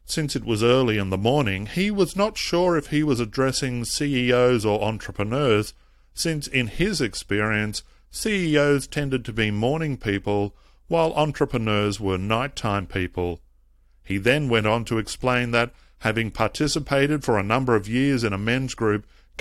since it was early in the morning, he was not sure if he was addressing CEOs or entrepreneurs, since in his experience, CEOs tended to be morning people while entrepreneurs were nighttime people. He then went on to explain that, having participated for a number of years in a men's group